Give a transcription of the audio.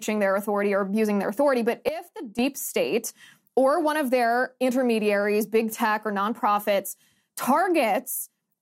their authority or abusing their authority, but if the deep state or one of their intermediaries, big tech or nonprofits, targets